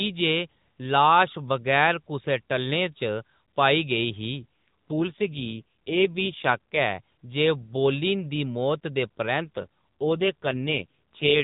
जे लाश बगैर कुसै टल्लें च पाई गेई ही, पुलसै गी एह्‌‌ बी शक्क ऐ जे बोलिन दी मौत दे परैंत्त ओह्‌दे कन्नै